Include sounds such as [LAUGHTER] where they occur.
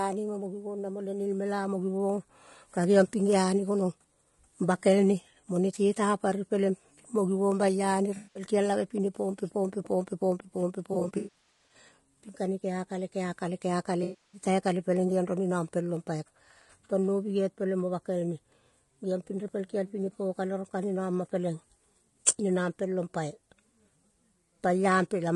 ane geang ping geane gonong. Bakel ne mo nete ta pari peleng pimo givong baiane kialave pine pompe, pompe, pompe, pompe, pompe, pompe, pompea pikane kea kale, kea kale, kea kale. tai kele peleng geong rong ne rampel ong pai. Tono bigiait peleng mo bakel ne. Geong ping repel kial pine po kale rong kane nama peleng [NOISE] ne nampelong pai. Paiampe la